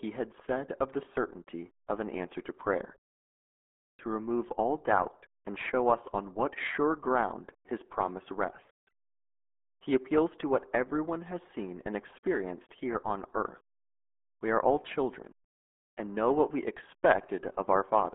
he had said of the certainty of an answer to prayer, to remove all doubt and show us on what sure ground his promise rests. He appeals to what everyone has seen and experienced here on earth. We are all children and know what we expected of our fathers.